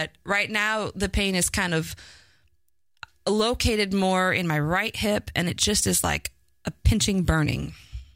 right now, the pain is kind of located more in my right hip, and it just is like a pinching burning.